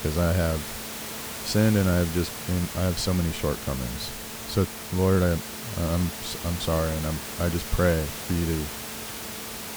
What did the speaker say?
I have sinned and I have just I have so many shortcomings. So Lord, I I'm I'm sorry and I'm I just pray for you to